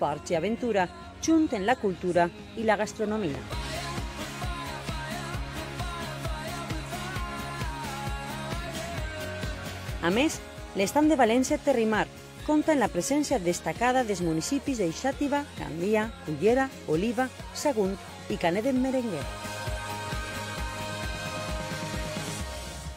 esports i aventura, junt en la cultura i la gastronomia. A més, l'estand de València Terrimar compta en la presència destacada dels municipis d'Eixàtiva, Gandia, Cullera, Oliva, Sagunt i Canet en Merenguer.